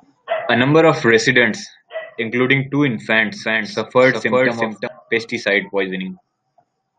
A number of residents, including two infants, suffered symptoms of pesticide poisoning.